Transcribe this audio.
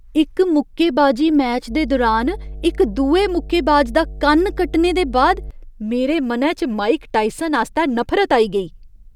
इक मुक्केबाजी मैच दे दुरान इक दुए मुक्केबाज दा कन्न कट्टने दे बाद मेरे मनै च माइक टायसन आस्तै नफरत आई गेई।